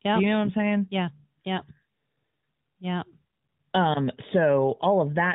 Yep. you know what I'm saying? Yeah. Yep. Yep. Um, so all of that